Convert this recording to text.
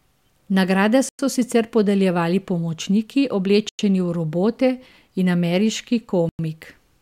Nagrade so sicer podeljevali pomočniki oblečeni v robote in ameriški komik.